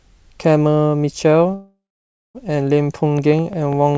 Kenneth Mitchell and Lim Boon Keng and Wong Kwei Cheong